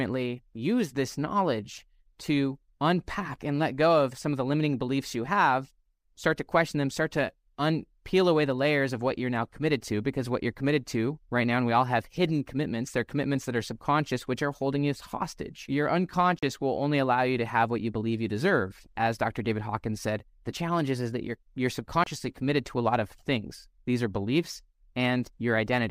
ultimately use this knowledge to unpack and let go of some of the limiting beliefs you have, start to question them, start to un- peel away the layers of what you're now committed to because what you're committed to right now and we all have hidden commitments they're commitments that are subconscious which are holding you hostage your unconscious will only allow you to have what you believe you deserve as dr david hawkins said the challenge is, is that you're you're subconsciously committed to a lot of things these are beliefs and your identity